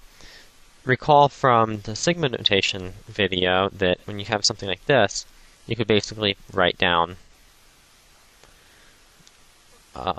recall from the sigma notation video that when you have something like this, you could basically write down um,